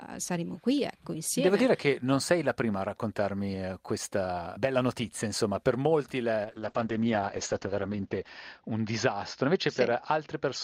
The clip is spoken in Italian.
saremo qui, ecco, insieme. Devo dire che non sei la prima a raccontarmi eh, questa bella notizia, insomma, per molti la, la pandemia è stata veramente un disastro, invece sì. per altre persone